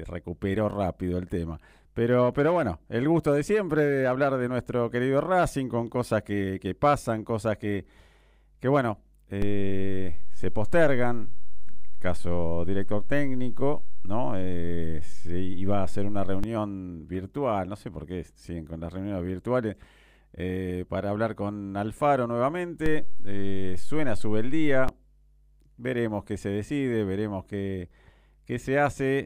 recuperó rápido el tema. Pero, pero bueno, el gusto de siempre de hablar de nuestro querido Racing con cosas que, pasan, cosas que, bueno, eh, se postergan, caso director técnico, ¿no? Eh, se iba a hacer una reunión virtual, no sé por qué siguen con las reuniones virtuales, eh, para hablar con Alfaro nuevamente. Eh, suena, sube el día, veremos qué se decide, veremos qué, se